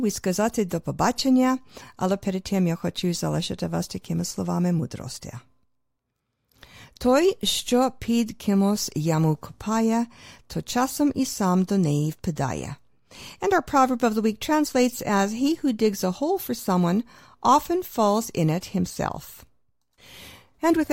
і сказати до побачення, але перед тим я хочу залишити вас такими словами мудрості. Той, що під кимось яму копає, то часом і сам до неї впадає. And our proverb of the week translates as He who digs a hole for someone often falls in it himself. And with